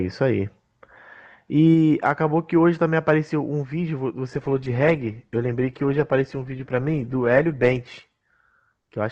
isso aí. E acabou que hoje também apareceu um vídeo, vo- você falou de reggae, eu lembrei que hoje apareceu um vídeo pra mim do Hélio Bent, que eu acho